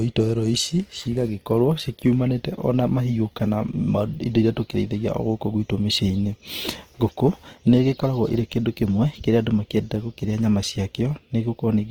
itoero ici cigagĩkorwo ci kĩũmanĩte ona mahĩũ, kana indo iria tũkĩreithagia o gũkũ gwĩtũ mĩciĩ-inĩ. Ngũkũ nĩ ĩgĩkoragwo ĩrĩ kĩndũ kĩmwe kĩrĩa andũ makĩendete kũrĩa nyama cia kĩo, nĩgũkorwo nĩ